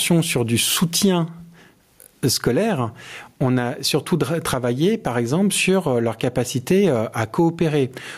sur du soutien scolaire, on a surtout travaillé, par exemple, sur euh, leur capacité euh, à coopérer